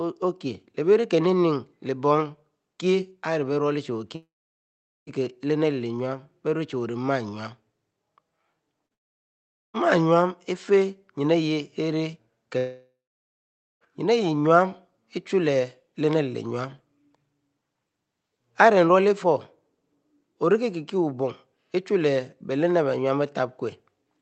okie leh beirikiune kie ari bou ruelechie okie, kieh lene leh-arinue, mu anue ifieh nin ahieh ninue iii chule lernn ihieh nue arinure ifieh, orikieh wubon, ute lern bie ninue bietabkuieh